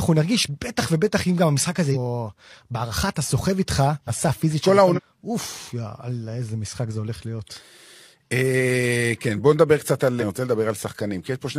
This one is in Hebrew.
אנחנו נרגיש, בטח ובטח אם גם המשחק הזה פה... בהערכה אתה סוחב איתך המעמסה הפיזית של המשחק. כל העונה אוף, יאללה, איזה משחק זה הולך להיות. אה, כן, בואו נדבר קצת על... אני רוצה לדבר על שחקנים, כי יש פה שני